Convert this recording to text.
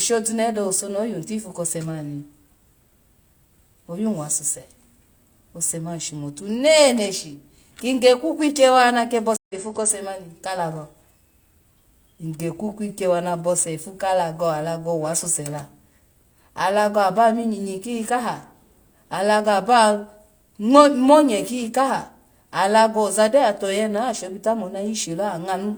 shotunehe dowuso no yotipu kose mamni oyowa suse neneshi ki gaku kwikyo wa na kibose ifu kosema kalago, alago wa suse la, alago aba minyinyi kiyi kaha, alago aba monye kiyi kaha alago, oza gyo tato yeneho oyasho bita mu na yishilo oya nwonu